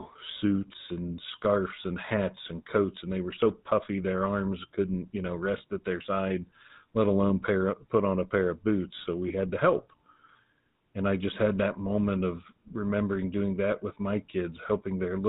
suits and scarfs and hats and coats, and they were so puffy their arms couldn't, you know, rest at their side, let alone pair, put on a pair of boots. So we had to help. And I just had that moment of remembering doing that with my kids, helping their